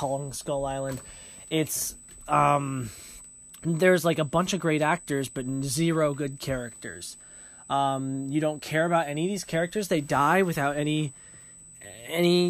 Kong Skull Island. It's um there's like a bunch of great actors but zero good characters. Um you don't care about any of these characters. They die without any any